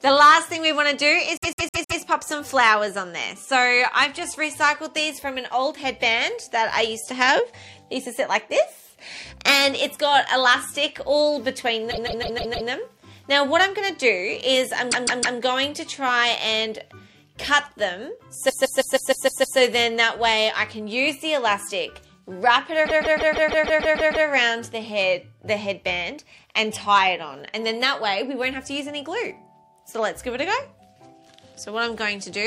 The last thing we wanna do is pop some flowers on there. So I've just recycled these from an old headband that I used to have. They used to sit like this. And it's got elastic all between them. Now what I'm gonna do is I'm going to try and cut them so then that way I can use the elastic wrap it around the head the headband and tie it on and then that way we won't have to use any glue so let's give it a go so what I'm going to do